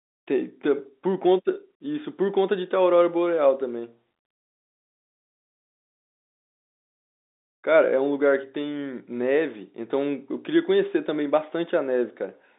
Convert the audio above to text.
Tem- tá- por conta, isso, por conta de ter a aurora boreal também. Cara, é um lugar que tem neve, então eu queria conhecer também bastante a neve, cara.